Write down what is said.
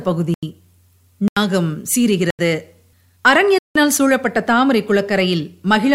பகுதி நாகம் சீறுகிறது அரண்யத்தினால் சூழப்பட்ட தாமரை குளக்கரையில் மகிழ